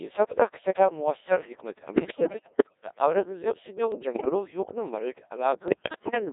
سپٕز اکھ سیٹھاہ معسر حیکمت عملی ثٲبِت، تہٕ اونگ زیب سٕندٮ۪و جنرلو ہِیوٚک نہٕ مرٲٹھۍ علاقہٕ ترٚین